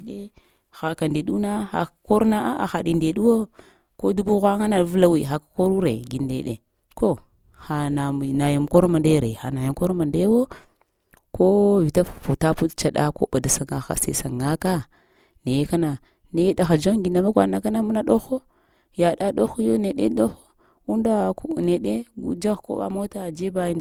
haka ndeɗuna haka korna a'a haɗi ndeɗuwa ko dubu ghwaŋa na vəlawaŋ haka koru re gi ndeɗe, ko ha namu, nayiŋ kur man-ndaya re, ha nayiŋ kor man-ndayawo, ko vita puta-putal tsaɗ koɓa da saŋaghka sai səŋaka naye kana naye ɗaha dzoŋ gi nda makwaɗna məna ɗoho, yaɗa ɗohyo neɗe ɗoho unnda koɓo neɗe gu dzagha koɓa mota dzebayiŋ